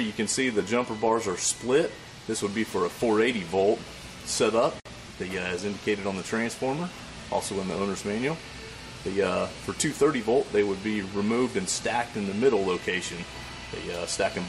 you can see the jumper bars are split. This would be for a 480 volt setup that is indicated on the transformer, also in the owner's manual. The, uh, for 230 volt, they would be removed and stacked in the middle location. They uh, stack them